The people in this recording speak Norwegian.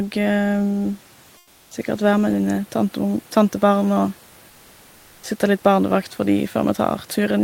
Og sikkert være med denne tanteung tantebarn og sitte litt barnevakt for de, før vi tar turen